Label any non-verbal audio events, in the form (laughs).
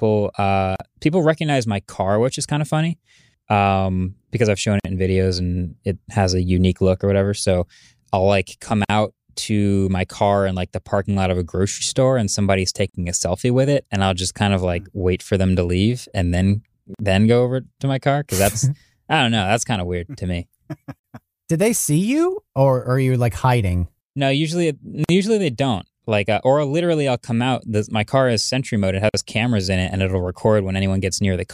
people uh, people recognize my car, which is kind of funny. Um, because I've shown it in videos and it has a unique look or whatever. So I'll like come out to my car in like the parking lot of a grocery store and somebody's taking a selfie with it and I'll just kind of like hmm. wait for them to leave and then then go over to my car cuz that's (laughs) I don't know, that's kind of weird to me. Did they see you or, or are you like hiding? No, usually usually they don't like uh, or literally i'll come out my car is sentry mode it has cameras in it and it'll record when anyone gets near the